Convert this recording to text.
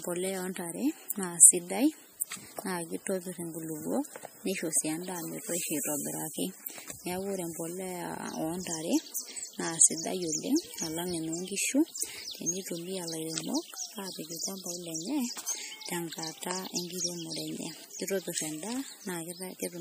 empolea ontare na sidai na kitopir inkulikuok, nisho si endaa metoisho aitobiraki, niaku ore emolea ontare ,na kisidai alang ononkishu, tenitumia ilairemok apik ilchambai lenye tenkata enkiremore enye kitopir endaa, na ketumi